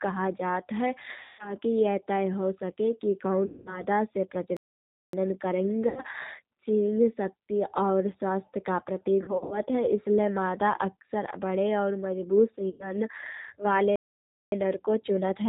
कहात है। ताकि ये तय हो सके कि कौन मादा से प्रजनन करेगा। सींग शक्ति और स्वस्थ का प्रतीक होत है। इसलिए मादा अक्सर और बड़े मजबूत सींगन वाले नर को चुनत